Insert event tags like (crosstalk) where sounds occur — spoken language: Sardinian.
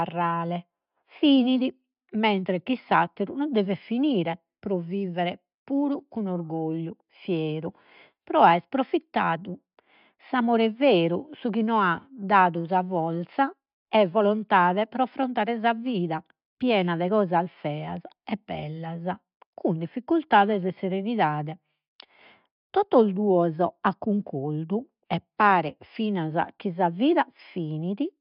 carrale finit, mentres chi s'atteru no devet finire, pro vivere, puru cun orgogliu (unintelligible) pro aere profittadu s'amore veru su chi nos (hesitation) dadu forza e volontade pro affrontare sa vida, piena de cosas feas e bellas, con difficurtades e serenidade. Totos duos a cuncordu, 'e pare finas chi sa vida finit,